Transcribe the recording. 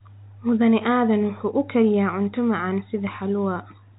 Mudane Aadan waxa uu kariyaa cunto macaan sida halua